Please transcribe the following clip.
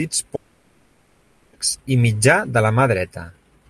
dits índex i mitjà de la mà dreta.